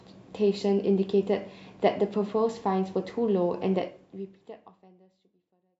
consultation indicated that the proposed fines were too low and that repeated offences should be further